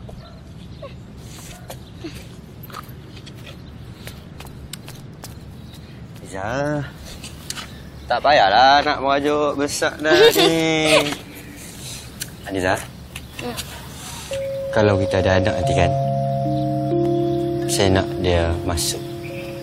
Ah. Tak payahlah nak merajuk besar dah ni. Aniza. Ya. Kalau kita ada anak nanti kan. Saya nak dia masuk